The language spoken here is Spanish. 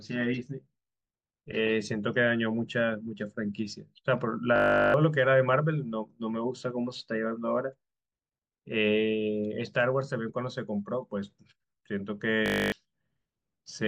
de Disney. Eh, siento que dañó muchas, muchas franquicias. O sea, por la- todo lo que era de Marvel no, no me gusta cómo se está llevando ahora. Eh, Star Wars también cuando se compró, pues siento que